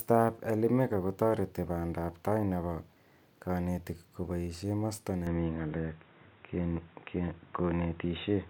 ab Elimika kotoreti banda ab tai nebo kanetik kobaishe masta nemii ng'alek konetishe.